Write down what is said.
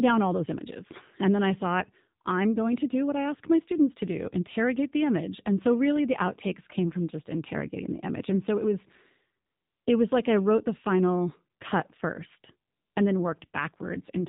down all those images, and then I thought I'm going to do what I ask my students to do: interrogate the image. And so really, the outtakes came from just interrogating the image, and so it was it was like I wrote the final cut first and then worked backwards into